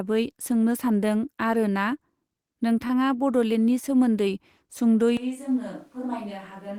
सोंनो सानदों आरो ना? नोंथाङा बड'लेण्डनि सोमोन्दै सुंद'यै जोंनो फोरमायनो हागोन नामा?